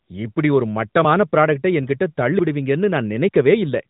இப்படி ஒரு மட்டமான ப்ராடக்ட்ட என்கிட்ட தள்ளி விடுவீங்கன்னு நான் நினைக்கவே இல்ல.